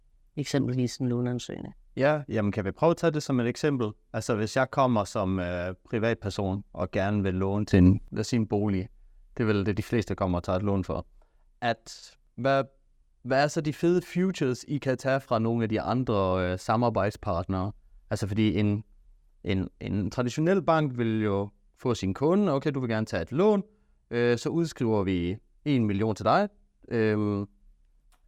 eksempelvis en låneansøgning. Ja, jamen kan vi prøve at tage det som et eksempel? Altså hvis jeg kommer som øh, privatperson og gerne vil låne til en, lad os sige en bolig, det er vel det, de fleste kommer og tager et lån for, at hvad, hvad er så de fede futures, I kan tage fra nogle af de andre øh, samarbejdspartnere? Altså fordi en, en, en traditionel bank vil jo få sin kunde, okay, du vil gerne tage et lån, øh, så udskriver vi 1 million til dig. Øh,